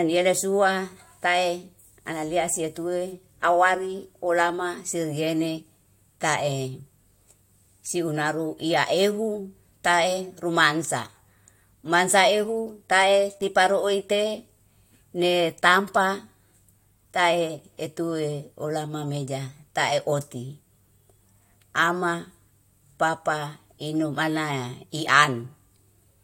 nielesua tae analia situe awari olama siene tae, siunaru iya ehu tae rumansa rumansa ehu tae tiparoite ne tampa tae etue olama meja. Tae oti ama, papa, inu mana ian